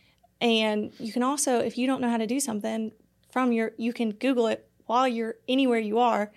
and you can also, if you don't know how to do something from your, you can Google it while you're anywhere you are